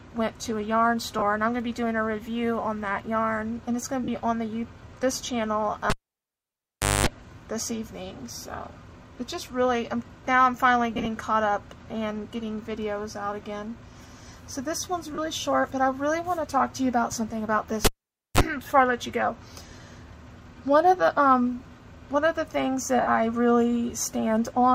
went to a yarn store and I'm going to be doing a review on that yarn and it's going be on the this channel this evening. So it just really, I'm, now I'm finally getting caught up and getting videos out again. So this one's really short, but I really want to talk to you about something about this before I let you go. One of the, um, one of the things that I really stand